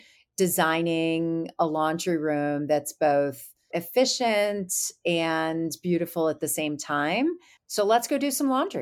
designing a laundry room that's both efficient and beautiful at the same time. So let's go do some laundry.